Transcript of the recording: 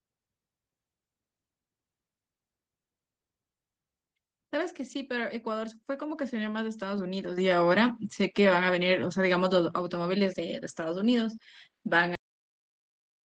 Sabes que sí, pero Ecuador fue como que se unió más de Estados Unidos y ahora sé que van a venir, o sea, digamos, los automóviles de, de Estados Unidos van le